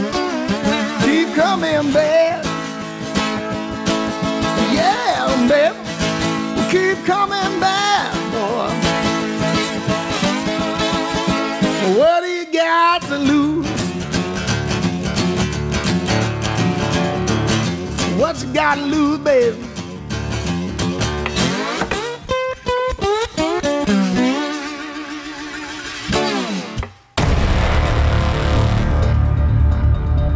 and lose. What's got to lose, baby?